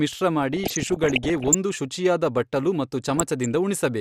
ಮಿಶ್ರಮಾಡಿ ಶಿಶುಗಳಿಗೆ ಒಂದು ಶುಚಿಯಾದ ಬಟ್ಟಲು ಮತ್ತು ಚಮಚದಿಂದ ಉಣಿಸಬೇಕು.